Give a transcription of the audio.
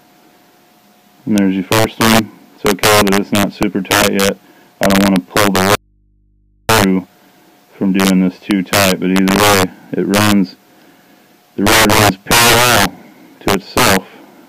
And there's your first one. It's okay that it's not super tight yet. I don't want to pull the red through from doing this too tight, but either way, it runs, the red runs parallel to itself.